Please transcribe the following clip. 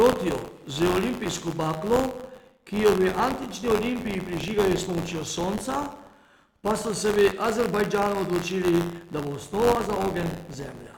nasprotju z olimpijsko baklo, ki jo v antični Olimpiji prižigajo s pomočjo sonca, pa so se v Azerbajdžanu odločili, da bo osnova za ogenj zemlja.